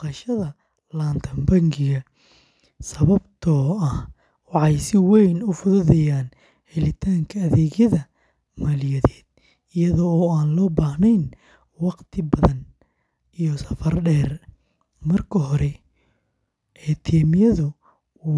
booqashada laanta bangiga, sababtoo ah waxay si weyn u fududeeyaan helitaanka adeegyada maaliyadeed iyada oo aan loo baahnayn wakhti badan iyo safar dheer. Marka hore, ATM-yadu